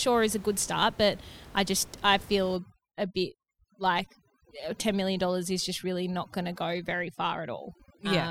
sure is a good start, but I just, I feel a bit like uh, $10 million is just really not going to go very far at all. Yeah.